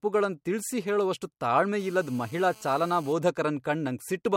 ತಪ್ಪುಗಳನ್ ತಿಳ್ಸಿ ಹೇಳುವಷ್ಟ್ ತಾಳ್ಮೆಯಿಲ್ಲದ್ ಮಹಿಳಾ ಚಾಲನಾ ಬೋಧಕರನ್ ಕಂಡ್ ನಂಗ್ ಸಿಟ್